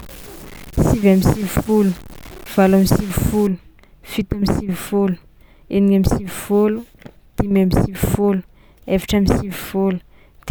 sivy amby sivifolo, valo amby sivifolo, fito amby sivifôlo, enigna amby sivifôlo, dimy amby sivifôlo, efatra amby sivifôlo,